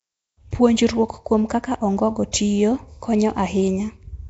Puonjruok kuom kaka ongogo tiyo konyo ahinya.